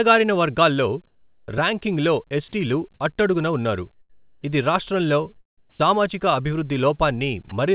అణగారిన వర్గాల్లో, ర్యాంకింగ్స్లో ఎస్టీలు అట్టడుగున ఉన్నారు, ఇది రాష్ట్రంలో సామాజిక అభివృద్ధి లోపాన్ని